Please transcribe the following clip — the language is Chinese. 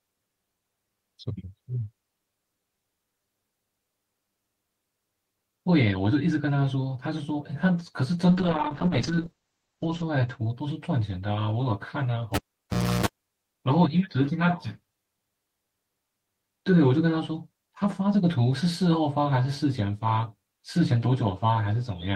所以会耶，我就一直跟他说，他就说，诶他可是真的啊，他每次播出来的图都是赚钱的啊，我有看啊，好然后因为只是听他讲，对，我就跟他说，他发这个图是事后发还是事前发？事前多久发还是怎么样？